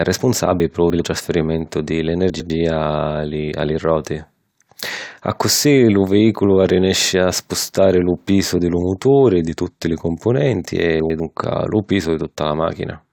è respunsàbili pi lu trasfirimentu di l’energia a... a li roti. Accussì, lu veìculu arrinesci a spustari lu pisu di lu muturi, di tutti li cumpunenti e, dunca, lu pisu di tutta la màchina.